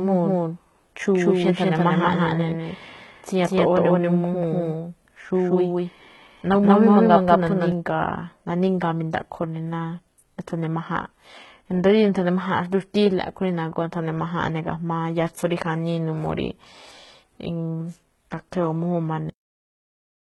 mújúun, xuwi xí nathane májáan ne̱, tsiñatoꞌoo mújúun xuwi. Jamí mangaa phú nadíngaa, na̱díngaa mi̱ndaꞌkho ne̱ ná nathane̱ májáanꞌ. I̱ndo̱ó rí nathane̱ májáanꞌ xndúu xtíla̱ a̱ꞌkhue̱n rí nagoo nathane májáan ne̱ yatso̱ rí janíí, n uu rí tséyoo mújúun ma̱ne̱